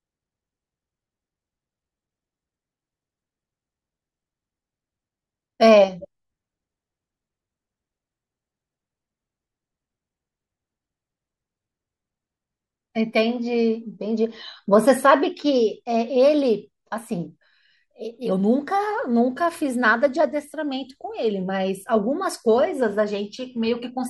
é, entendi, entendi. Você sabe que é, ele, assim, e- eu nunca, nunca fiz nada de adestramento com ele, mas algumas coisas a gente meio que